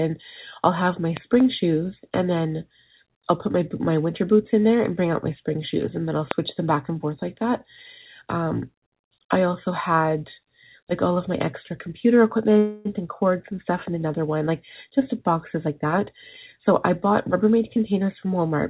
i'll have my spring shoes and then i'll put my my winter boots in there and bring out my spring shoes and then i'll switch them back and forth like that um i also had like all of my extra computer equipment and cords and stuff in another one, like just boxes like that. So I bought Rubbermaid containers from Walmart,